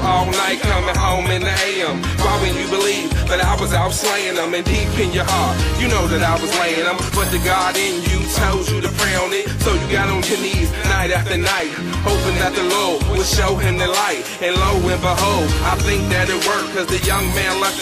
all night, coming home in the AM. Why would not you believe that I was out slaying them? And deep in your heart, you know that I was laying them. But the God in you told you to pray on it, so you got on your knees night after night, hoping that the Lord would show him the light. And lo and behold, I think that it worked, cause the young man left